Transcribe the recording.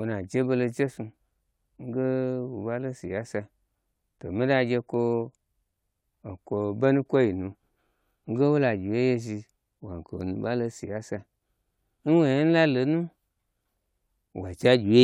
wonu a jebeto n jesnu nge wobalo siyasa to omi da gye kwo okwo ɓonu kwoi nu. Oza nwo la gyi wye ye zhni wagna owonu ɓa lo siyasa nwonyi talonu waje agyiwye